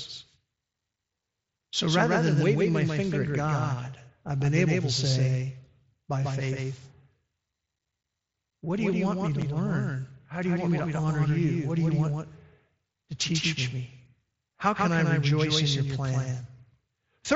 So rather than waving my finger at God, I've been able to say, by faith, What do you want me to learn? How do you want me to honor you? What do you want to teach me? How can I rejoice in your plan?